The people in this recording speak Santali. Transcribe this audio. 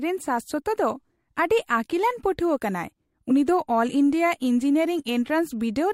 ᱟᱞᱮᱨᱮᱱ ᱥᱟᱥᱥᱚᱛ ᱫᱚ ᱟᱹᱰᱤ ᱟᱹᱠᱤᱞᱟᱱ ᱯᱟᱹᱴᱷᱣᱟᱹ ᱠᱟᱱᱟᱭ ! ᱩᱱᱤ ᱫᱚ ᱚᱞ ᱤᱱᱰᱤᱭᱟ ᱤᱝᱡᱤᱱᱤᱭᱟᱨᱤᱝ ᱮᱱᱴᱨᱟᱱᱥ ᱵᱤᱰᱟᱹᱣ